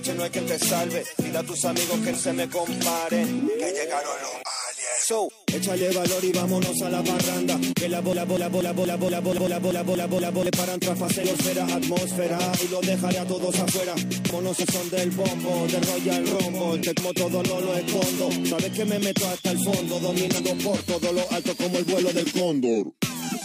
no hay quien te salve. Dile a tus amigos que se me comparen. Que llegaron los aliens. So, échale valor y vámonos a la barranda. Que las botellas paran, traspasé biosfera, atmósfera. Y lo dejaré a todos afuera. Vámonos son del bombo, el rombo, el Que como todo no lo escondo. Sabes que me meto hasta el fondo, dominando por todo lo alto como el vuelo del cóndor.